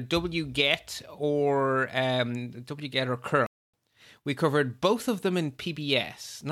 wget or um, wget or curl. We covered both of them in PBS,